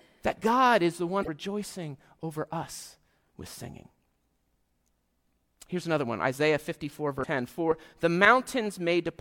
That God is the one rejoicing over us with singing. Here's another one Isaiah 54, verse 10. For the mountains may